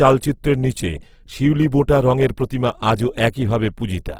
চালচিত্রের নীচে, শিউলিবোঁটা রঙের প্রতিমা আজও একই ভাবে পূজিতা